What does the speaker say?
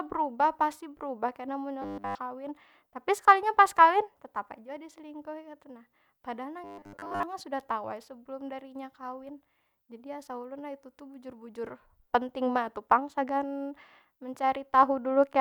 berubah, pasti berubah kena munnya sudah kawin. Tapi sekalinya pas kawin, tetap ai jua diselingkuhi kaytu nah. Padahal nang kaytu tuh urangnya sudah tau ai sebelum dari inya kawin. Jadi asa ulun lah itu tu, bujur- bujur penting banar tu pang sagan mencari tahu dulu.